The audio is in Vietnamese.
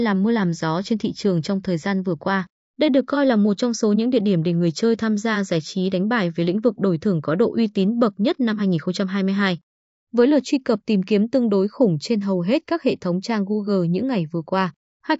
làm mưa làm gió trên thị trường trong thời gian vừa qua. Đây được coi là một trong số những địa điểm để người chơi tham gia giải trí đánh bài về lĩnh vực đổi thưởng có độ uy tín bậc nhất năm 2022. Với lượt truy cập tìm kiếm tương đối khủng trên hầu hết các hệ thống trang Google những ngày vừa qua, hai